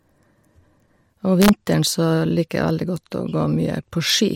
Og vinteren så liker jeg veldig godt å gå mye på ski.